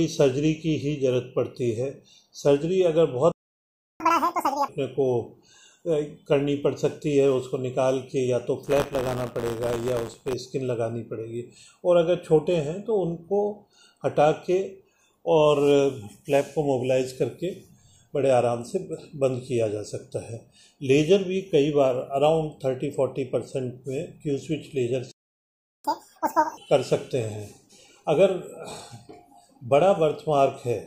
surgery की ही ज़रूरत पड़ती है सर्जरी अगर बहुत बड़ा है तो सर्जरी अपने को करनी पड़ सकती है उसको निकाल के या तो फ्लैप लगाना पड़ेगा या उस पर स्किन लगानी पड़ेगी और अगर छोटे हैं तो उनको हटा के और फ्लैप को मोबिलाइज करके बड़े आराम से बंद किया जा सकता है लेज़र भी कई बार अराउंड थर्टी फोर्टी परसेंट में क्यू स्विच लेज़र से उसको कर सकते हैं अगर बड़ा बर्थमार्क है